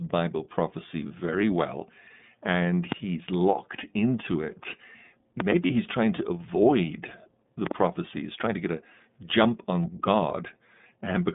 Bible prophecy very well and he's locked into it, maybe he's trying to avoid the prophecies, trying to get a jump on God and